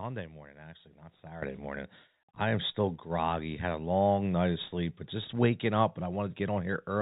Sunday morning, actually, not Saturday morning. I am still groggy. Had a long night of sleep, but just waking up. But I wanted to get on here